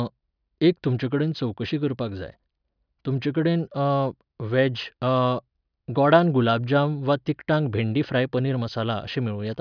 एक तुमचे कडेन चोवकशी करपाक जाय. तुमचेकडेन अं. व्हॅज अं.. गोडान गुलाबजाम वा तिकटांक भेंडी फ्राय पनीर मसाला अशें मेळू येता?